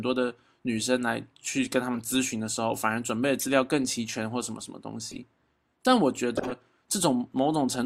多的女生来去跟他们咨询的时候，反而准备的资料更齐全或什么什么东西。但我觉得这种某种程